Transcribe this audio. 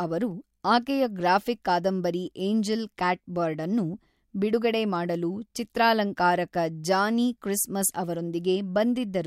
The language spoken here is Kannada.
ಅವರು ಆಕೆಯ ಗ್ರಾಫಿಕ್ ಕಾದಂಬರಿ ಏಂಜೆಲ್ ಕ್ಯಾಟ್‌ಬರ್ಡ್ ಅನ್ನು ಬಿಡುಗಡೆ ಮಾಡಲು ಚಿತ್ರಾಲಂಕಾರಕ ಜಾನಿ ಕ್ರಿಸ್‌ಮಸ್ ಅವರೊಂದಿಗೆ ಬಂದಿದ್ದರು.